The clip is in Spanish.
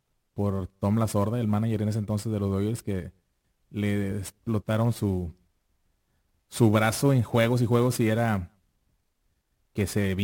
por Tom Lasorda, el manager en ese entonces de los Dodgers, que le explotaron su, su brazo en juegos y juegos y era que se